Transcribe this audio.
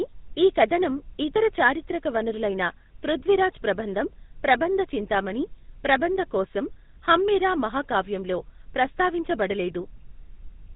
ఈ కధనం ఇతర చారిత్రక వనరులైన పృథ్వీరాజ్ ప్రబంధం, ప్రబన్ధ చింతామణి, ప్రబంధ కోశం, హంమీర మహాకావ్యంలో ప్రస్తావించబడలేదు.